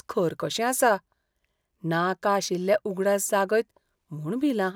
खर कशें आसा, नाका आशिल्ले उगडास जागयत म्हूण भिलां